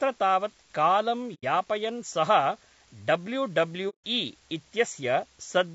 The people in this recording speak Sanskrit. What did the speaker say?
तावत् कालं यापयन् सः डब्ल्यू डब्ल्यू ई इत्यस्य